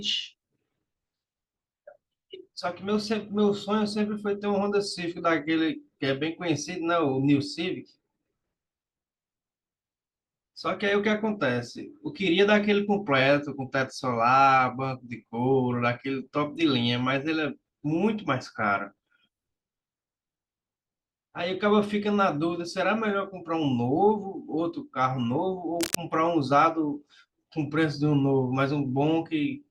só que meu, se- meu sonho sempre foi ter um Honda Civic daquele que é bem conhecido, né? O New Civic. Só que aí o que acontece? Eu queria dar aquele completo, com teto solar, banco de couro, daquele top de linha, mas ele é muito mais caro. Aí acaba ficando na dúvida, será melhor comprar um novo, outro carro novo, ou comprar um usado com preço de um novo, mas um bom que,